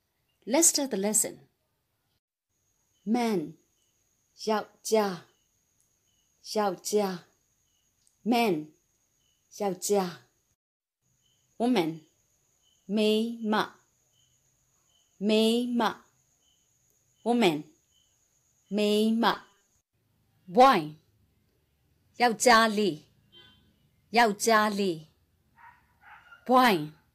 Let's start the lesson. Man, Xiao Jia, Xiao Jia, Man. 要嫁。我们没嘛，没嘛，我们没嘛。Why？要家里，要家里。Why？